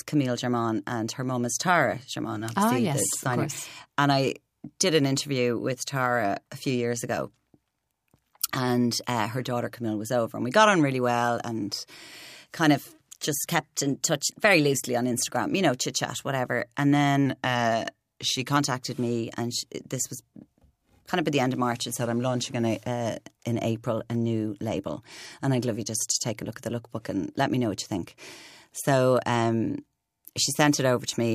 Camille Germain and her mum is Tara Germain, ah, obviously, oh, yes, the designer. And I did an interview with Tara a few years ago. And uh, her daughter Camille was over, and we got on really well and kind of just kept in touch very loosely on Instagram, you know, chit chat, whatever. And then uh, she contacted me, and she, this was kind of by the end of March, it said, I'm launching in, uh, in April a new label. And I'd love you just to take a look at the lookbook and let me know what you think. So um, she sent it over to me,